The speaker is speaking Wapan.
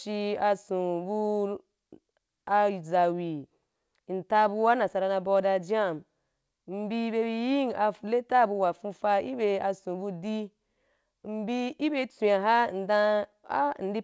ason bu a zawi in ta fa wa kabi ataan wa fuufa wa kwaki inbi be bi yin wasika wa fuufa ki be ason bu di inbi ki tswen. a in dan a’ indi